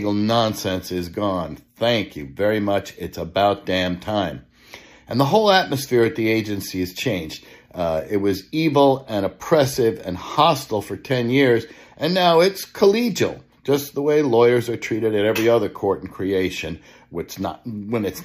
nonsense is gone. Thank you very much. It's about damn time. And the whole atmosphere at the agency has changed. Uh, it was evil and oppressive and hostile for 10 years, and now it's collegial, just the way lawyers are treated at every other court in creation which not, when it's